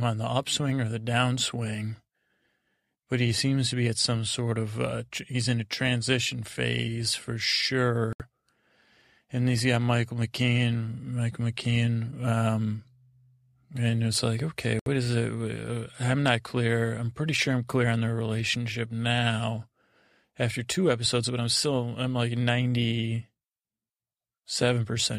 him on the upswing or the downswing. But he seems to be at some sort of uh, he's in a transition phase for sure. And he's got Michael McKean, Michael McKean, um, and it's like, okay, what is it? Uh, I'm not clear. I'm pretty sure I'm clear on their relationship now after two episodes, but I'm still, I'm like 97%